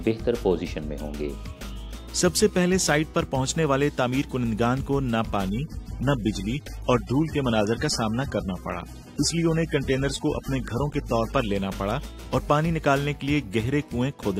बेहतर पोजीशन में होंगे सबसे पहले साइट पर पहुंचने वाले तामीर कुनंदगान को न पानी न बिजली और धूल के मनाजर का सामना करना पड़ा इसलिए उन्हें कंटेनर्स को अपने घरों के तौर पर लेना पड़ा और पानी निकालने के लिए गहरे कुएं खोदने